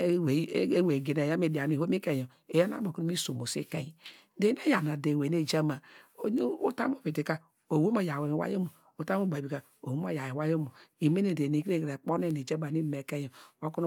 ewey yina midian mu ivom ekein iyaw nu abo okunu mi somose ekein dor eni eyan edor ewey nu eja ma oho nu ula mu uviti ka owei nu mo yaw wor iwaya omo, uta mu ubavi ka owei nu mo yaw wor iwani omo imenen dor eni kire kire ekponen mu eja ba nu ivom ekein yor okunu